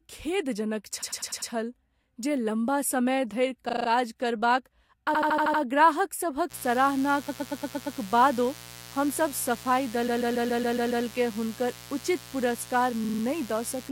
खेदजनक छल जे लम्बा समय धरि काज करबाक आ ग्राहकसभक सराहनाक बादो, हमसभ सफाई दलकेँ हुनकर उचित पुरस्कार नहि दऽ